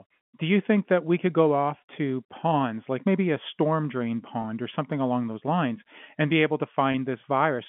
do you think that we could go off to ponds like maybe a storm drain pond or something along those lines and be able to find this virus